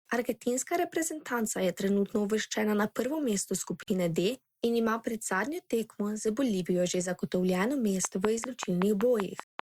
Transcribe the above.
Argentinska reprezentanca je trenutno uvrščena na prvo mesto skupine D in ima pred zadnjo tekmo z Bolivijo že zagotovljeno mesto v izločilnih bojih.